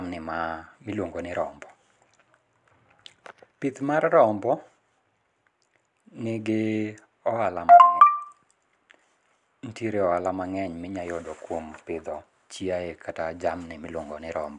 jamni ma iluongo ni rombo. Pith mar rombo nigi ohala ma nitiere ohala mang'eny minya yudo kuom pidho chiaye kata jamni miluongo ni rombo.